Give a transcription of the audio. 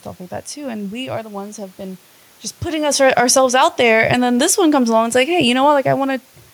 stuff like that too. And we are the ones have been just putting us ourselves out there. And then this one comes along. It's like, hey, you know what? Like, I want to